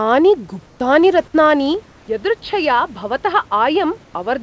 कानि गुप्तानि रत्नानि यदृच्छया भवतः आयम् अवर्धन्त?